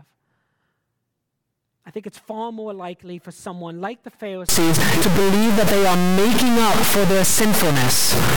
I think it's far more likely for someone like the Pharisees to believe that they are making up for their sinfulness